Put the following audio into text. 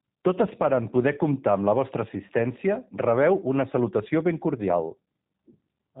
Tot esperant poder comptar amb la vostra assistència, rebeu una salutació ben cordial.